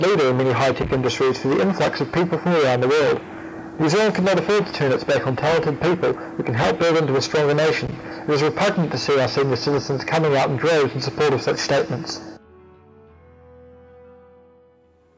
leader in many high-tech industries through the influx of people from around the world. New Zealand cannot afford to turn its back on talented people who can help build into a stronger nation. It is repugnant to see our senior citizens coming out in droves in support of such statements.